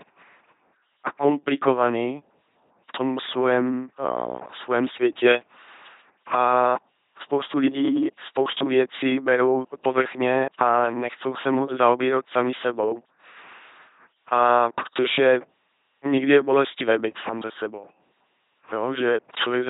a komplikovaný v tom svém, svém světě a spoustu lidí spoustu věcí berou povrchně a nechcou se moc zaobírat sami sebou. A protože někdy je bolestivé být sám ze sebou. Jo, že člověk